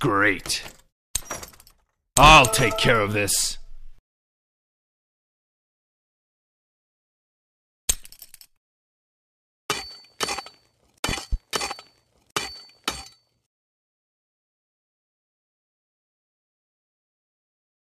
great. I'll take care of this.